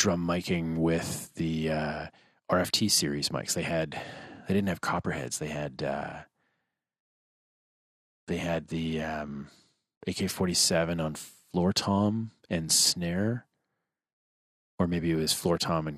drum miking with the uh, RFT series mics. They had they didn't have copperheads. They had uh, they had the um, AK47 on floor tom and snare, or maybe it was floor tom and